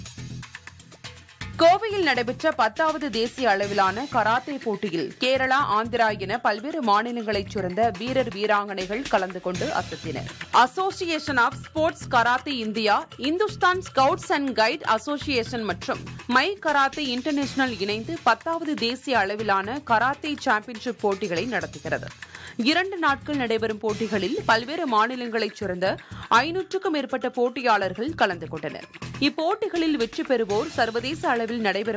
கோவையில் நடைபெற்ற பத்தாவது தேசிய அளவிலான கராத்தே போட்டியில் கேரளா ஆந்திரா என பல்வேறு மாநிலங்களைச் சேர்ந்த வீரர் வீராங்கனைகள் கலந்து கொண்டு அசத்தினர் association of sports karate India Hindustan scouts and guide association மற்றும் மை கராத்தே இன்டர்நேஷனல் இணைந்து பத்தாவது தேசிய அளவிலான கராத்தே சாம்பியன்ஷிப் போட்டிகளை நடத்துகிறது இரண்டு நாட்கள் நடைபெறும் போட்டிகளில் பல்வேறு மாநிலங்களைச் சேர்ந்த ஐநூற்றுக்கும் மேற்பட்ட போட்டியாளர்கள் கலந்து கொண்டனர் இப்போட்டிகளில் வெற்றி பெறுவோர் சர்வதேச அளவில் நடைபெறவுள்ள